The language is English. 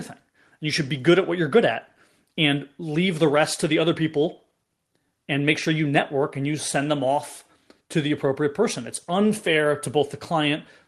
everything. You should be good at what you're good at and leave the rest to the other people and make sure you network and you send them off to the appropriate person. It's unfair to both the client